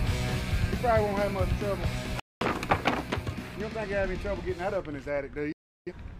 don't think you have any trouble getting that up in this attic, do you?